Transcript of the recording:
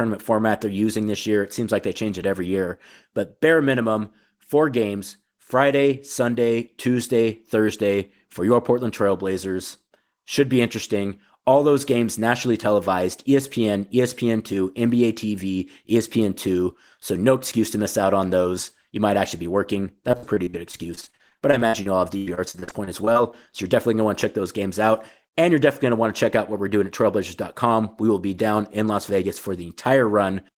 tournament format they're using this year. It seems like they change it every year, but bare minimum, four games Friday, Sunday, Tuesday, Thursday for your Portland Trailblazers. Should be interesting. All those games nationally televised ESPN, ESPN2, NBA TV, ESPN2. So no excuse to miss out on those. You might actually be working. That's a pretty good excuse. But I imagine you'll have DVRs at this point as well. So you're definitely going to want to check those games out. And you're definitely going to want to check out what we're doing at trailblazers.com. We will be down in Las Vegas for the entire run.